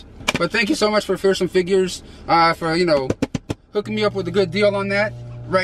But thank you so much for Fearsome Figures uh, for you know hooking me up with a good deal on that right